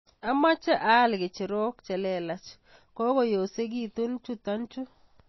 Amache aal kicherok che lelach kokoyosikitu chutochu